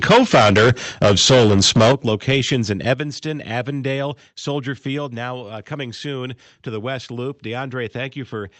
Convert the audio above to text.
co founder of Soul and Smoke, locations in Evanston, Avondale, Soldier Field, now uh, coming soon to the West Loop. DeAndre, thank you for